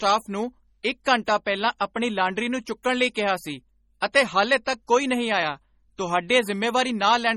Staff ਨੂੰ ਇੱਕ ਘੰਟਾ ਪਹਿਲਾਂ ਆਪਣੀ ਲਾਂਡਰੀ ਨੂੰ ਚੁੱਕਣ ਲਈ ਕਿਹਾ ਸੀ, ਅਤੇ ਹਾਲੇ ਤੱਕ ਕੋਈ ਨਹੀਂ ਆਇਆ। ਤੁਹਾਡੇ ਜ਼ਿੰਮੇਵਾਰੀ ਨਾ ਲੈਣ